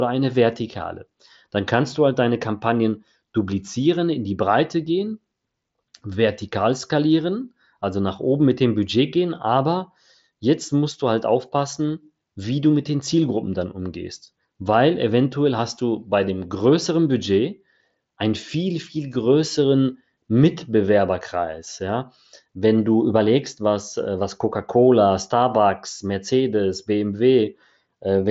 eine vertikale. Dann kannst du halt deine Kampagnen duplizieren, in die Breite gehen, vertikal skalieren, also nach oben mit dem Budget gehen, aber jetzt musst du halt aufpassen, wie du mit den Zielgruppen dann umgehst, weil eventuell hast du bei dem größeren Budget einen viel, viel größeren Mitbewerberkreis. Ja? Wenn du überlegst, was, äh, was Coca-Cola, Starbucks, Mercedes, BMW, äh,